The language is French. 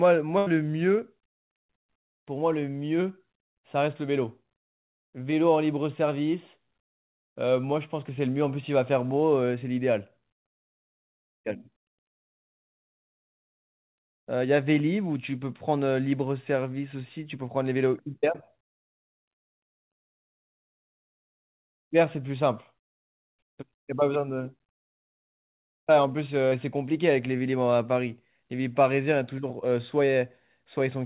moi, moi, le mieux, pour moi, le mieux, ça reste le vélo. Vélo en libre service. euh, moi, je pense que c'est le mieux. En plus, il va faire beau, euh, c'est l'idéal. Euh, Il y a Vélib où tu peux prendre euh, libre service aussi. Tu peux prendre les vélos Uber. Uber, c'est plus simple. Y a pas besoin de. Ah, en plus, euh, c'est compliqué avec les Vélib à Paris. Les Vélib parisiens, toujours, euh, soit, y a- soit ils sont